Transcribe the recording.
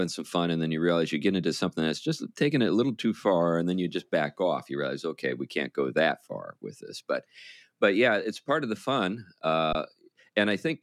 some fun and then you realize you get into something that's just taking it a little too far, and then you just back off. You realize, okay, we can't go that far with this, but but yeah, it's part of the fun. Uh, and I think